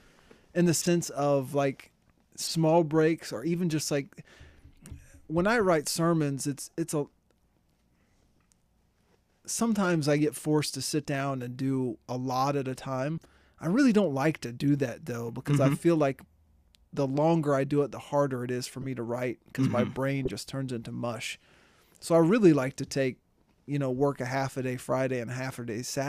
in the sense of like small breaks or even just like when I write sermons it's it's a sometimes I get forced to sit down and do a lot at a time. I really don't like to do that though because mm-hmm. I feel like the longer I do it, the harder it is for me to write because mm-hmm. my brain just turns into mush. So I really like to take, you know, work a half a day Friday and half a day